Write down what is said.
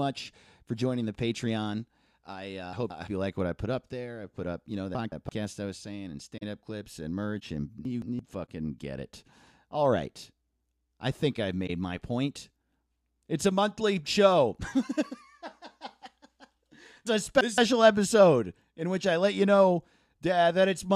much for joining the Patreon. I, uh, I hope you like what I put up there. I put up, you know, that podcast I was saying and stand up clips and merch, and you fucking get it. All right. I think I've made my point. It's a monthly show. this is a special episode in which I let you know that it's